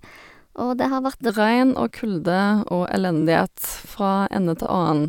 Og det har vært regn og kulde og elendighet fra ende til annen.